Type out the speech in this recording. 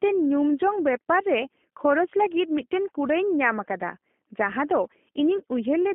ᱢᱤᱫᱴᱟᱝ ᱧᱩᱢᱡᱚᱝ ᱵᱮᱯᱟᱨᱟ ᱨᱮ ᱠᱷᱚᱨᱚᱪ ᱞᱟᱹᱜᱤᱫ ᱢᱤᱫᱴᱟᱝ ᱠᱩᱲᱟᱹᱭᱤᱧ ᱧᱟᱢ ᱟᱠᱟᱫᱟ ᱡᱟᱦᱟ ᱫᱚ ᱤᱧᱤᱧ ᱩᱭᱦᱟᱹᱨ